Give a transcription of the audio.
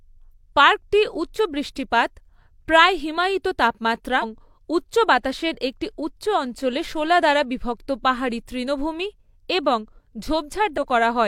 পার্কটি উচ্চ বৃষ্টিপাত, প্রায় হিমায়িত তাপমাত্রা উচ্চ বাতাসের একটি উচ্চ অঞ্চলে শোলা দ্বারা বিভক্ত পাহাড়ি তৃণভূমি এবং ঝোপঝাড় করা হয়।